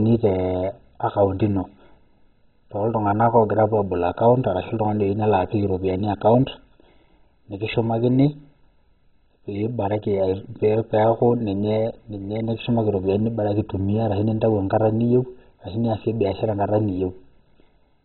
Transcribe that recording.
te account ino too ltunganak apa oogira aabol account arashu oltungani oyeu nelo apik iropiyiani ]cs]account nikishumakini peyie ibaraki peeku ninye nikishumaki ropiyiani nibaraki aitumiyaa ashu nintayu enkata niyeu, ashu niasie biashara enkata niyeu.